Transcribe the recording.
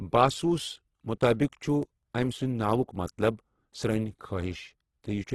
باسُوَس مُطٲبِق چھُ أمۍ سٕنٛدِ ناوُکھ مطلب 'سرٛنۍ خٲہِش'، تہٕ یہِ چھُ